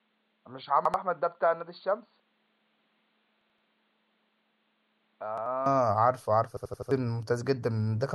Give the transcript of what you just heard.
مش عمرو احمد ده بتاع نادي الشمس اه عارفه عارفه ده كابتن ممتاز جدا ده كان